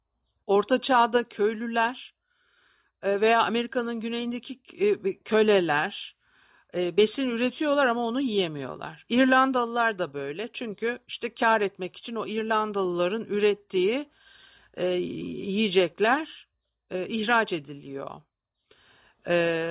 Orta Çağ'da köylüler e, veya Amerika'nın güneyindeki e, köleler e, besin üretiyorlar ama onu yiyemiyorlar. İrlandalılar da böyle çünkü işte kar etmek için o İrlandalıların ürettiği e, yiyecekler e, ihraç ediliyor. Ee,